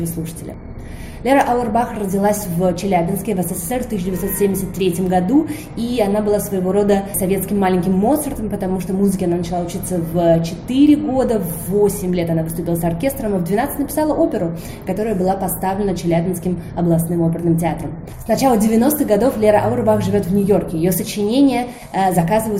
слушателя. Лера Ауэрбах родилась в Челябинске в СССР в 1973 году, и она была своего рода советским маленьким Моцартом, потому что музыке она начала учиться в 4 года, в 8 лет она выступила с оркестром, а в 12 написала оперу, которая была поставлена Челябинским областным оперным театром. С начала 90-х годов Лера Ауэрбах живет в Нью-Йорке. Ее сочинения э, заказываются